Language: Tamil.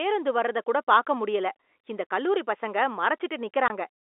பேருந்து வர்றத கூட பாக்க முடியல, இந்த கல்லூரிப் பசங்க மறச்சுட்டு நிக்குறாங்க.